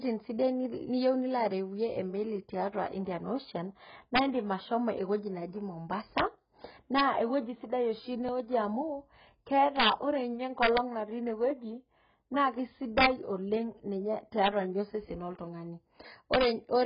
sidai niyeu nilo arawie emeli tiatua indian ocean naa indim ashomo eweji naji Mombasa, na ewueji sidai isho ineweji amuu keeta ore ninye enkolong natii ineweji naa kesidai oleng ninye tiatua ninye osesen loltungani. Ore